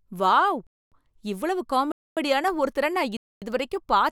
Wow! இவ்வளவு காமெடியான ஒருத்தரை நான் இதுவரைக்கும்